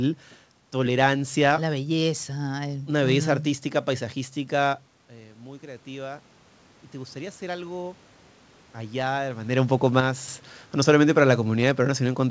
tolerancia. La belleza. Una belleza artística, paisajística, eh, muy creativa. ¿Y te gustaría hacer algo allá de manera un poco más, no solamente para la comunidad de peruanos, sino encontrar